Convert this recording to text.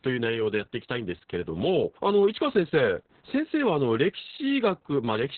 という内容でやっていきたいんですけれども、あの、市川先生、先生はあの、歴史学、まあ、歴